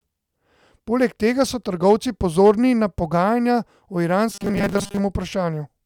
Poleg tega so trgovci pozorni na pogajanja o iranskem jedrskem vprašanju.